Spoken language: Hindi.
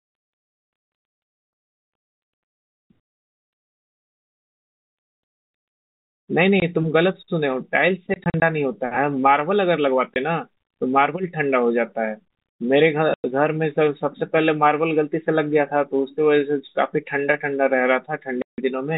नहीं नहीं तुम गलत सुने हो टाइल्स से ठंडा नहीं होता है मार्बल अगर लगवाते ना तो मार्बल ठंडा हो जाता है मेरे घर घर में सब सबसे पहले मार्बल गलती से लग गया था तो उसकी वजह से काफी ठंडा ठंडा रह रहा था ठंडे दिनों में